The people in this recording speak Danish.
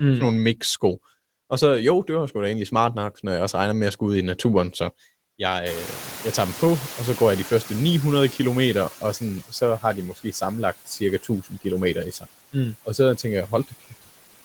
sådan nogle mix-sko. Og så, jo, det var sgu da egentlig smart nok, når jeg også regner med at skulle ud i naturen, så jeg, øh, jeg tager dem på, og så går jeg de første 900 km, og sådan, så har de måske samlet cirka 1000 km i sig. Mm. Og så tænker jeg, hold da kæft,